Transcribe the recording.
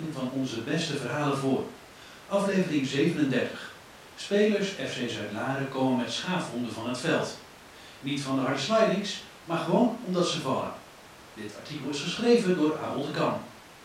van onze beste verhalen voor. Aflevering 37. Spelers FC Zuid-Laren komen met schaafwonden van het veld. Niet van de harde slidings, maar gewoon omdat ze vallen. Dit artikel is geschreven door Abel de Kam.